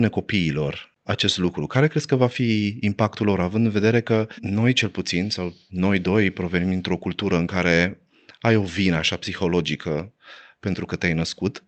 copiilor acest lucru, care crezi că va fi impactul lor, având în vedere că noi cel puțin, sau noi doi, provenim dintr-o cultură în care ai o vină așa psihologică pentru că te-ai născut